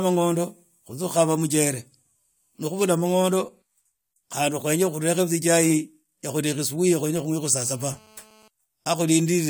mangondo khutsie kukhaba muchere ni khubula mangondo khandi khweya khudekha butwa ichai ya kudhekhe usubuhi kha khunywe saa saba aah kukhinde